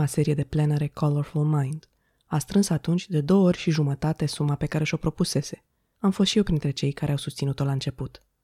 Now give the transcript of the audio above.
serie de plenere Colorful Mind. A strâns atunci de două ori și jumătate suma pe care și-o propusese. Am fost și eu printre cei care au susținut-o la început.